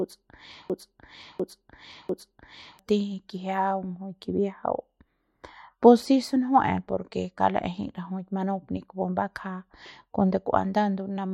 bateje kijiaun jui kibiajau pus si sunjue'e por ke kauk la'ejei rajuik manup ni kupu bakja cuando nda nama